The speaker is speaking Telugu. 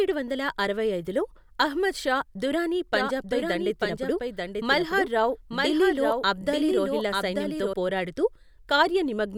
వందల అరవై ఐదులో అహ్మద్ షా దురానీ పంజాబ్పై దండెత్తినప్పుడు, మల్హర్ రావు ఢిల్లీలో అబ్దాలీ రోహిల్లా సైన్యంతో పోరాడుతూ కార్య నిమగ్నుడై